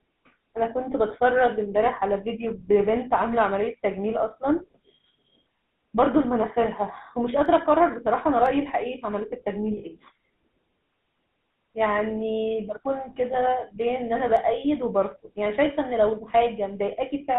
انا كنت بتفرج امبارح على فيديو ببنت عامله عمليه تجميل اصلا برضو لمناخيرها ومش قادره اقرر بصراحه انا رايي الحقيقي في عمليه التجميل ايه يعني بكون كده بين ان انا بايد وبرفض يعني شايفه ان لو حاجه مضايقاكي